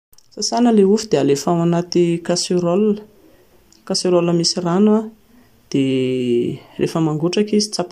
Sasana ilay ovy dia alefa ao anaty casserole, casserole misy rano, dia rehefa mangotraka izy, tsapaina